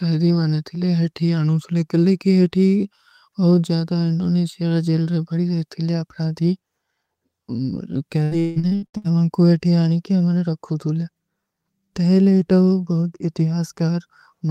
କୈଦୀ ମନ ଥୀଲେ ହୈ ଥୀ, ଅନୁସଲେ କିଲେ କୀ ହୈ ଥୀ, ଔର ଜ୍ଯାଦା ଏଂଡୋନେଶିଯା ଜେଲ ରେଂ ବଡୀ ଥୀଲେ, ଅପ ଖୁଦୂଲେ, ତେଲେ ଇତା ଵୋ ବହୁତ ଇତିହାସକାର